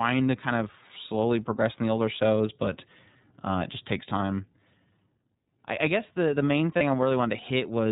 trying to kind of slowly progress in the older shows but uh, it just takes time I, I, guess the, the main thing i really wanted to hit was